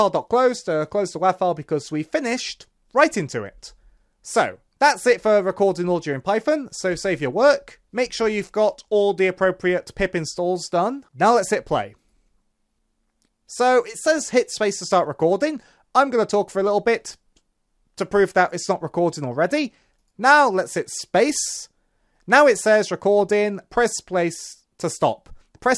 webfile.close to close the wavfile because we finished writing to it. So that's it for recording audio in Python. So save your work. Make sure you've got all the appropriate pip installs done. Now let's hit play. So it says hit space to start recording. I'm going to talk for a little bit to prove that it's not recording already. Now let's hit space. Now it says recording, press place to stop. Press